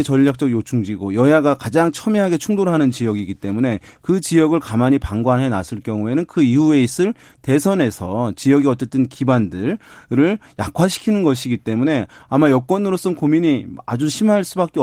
전략적 요충지고 여야가 가장 첨예하게 충돌하는 지역이기 때문에 그 지역을 가만히 방관해 놨을 경우에는 그 이후에 있을 대선에서 지역이 어쨌든 기반들을 약화시키는 것이기 때문에 아마 여권으로서는 고민이 아주 심할 수밖에